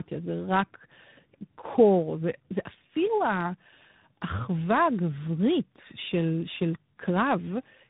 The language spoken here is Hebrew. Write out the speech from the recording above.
זה רק קור, זה, זה אפילו ה... האחווה הגברית של, של קרב,